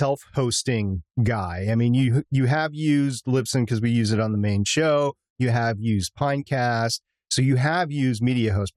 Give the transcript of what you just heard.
self-hosting guy. I mean, you you have used Libsyn because we use it on the main show. You have used Pinecast, so you have used MediaHost,